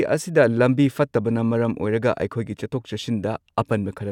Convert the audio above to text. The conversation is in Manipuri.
ꯑꯁꯤꯗ ꯂꯝꯕꯤ ꯐꯠꯇꯕꯅ ꯃꯔꯝ ꯑꯣꯏꯔꯒ ꯑꯩꯈꯣꯏꯒꯤ ꯆꯠꯊꯣꯛ ꯆꯠꯁꯤꯟꯗ ꯑꯄꯟꯕ ꯈꯔ